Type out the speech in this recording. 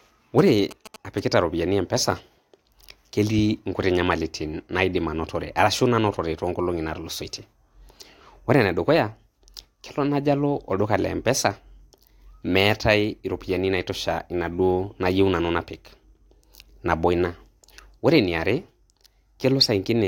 Ore apikiti ropiyiani Mpesa, ketii nkuti nyamalitin naidim anotore, arashu nanotore toonkolong'i naatulusoitie. Ore enedukuya, kelo najo alo olduka le Mpesa, meetai iropiyiani naitosha inaduo nayieu nanu napik. Nabo ina, ore eniare, kelo saingine